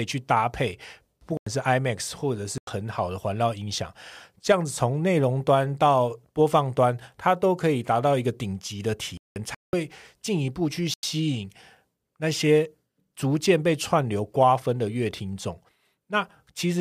去搭配。不是 IMAX 或者是很好的环绕音响，这样子从内容端到播放端，它都可以达到一个顶级的体会进一步去吸引那些逐渐被串流瓜分的乐听众。那其实